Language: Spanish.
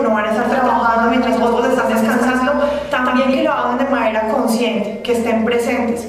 van a estar trabajando mientras otros están descansando, también que lo hagan de manera consciente, que estén presentes,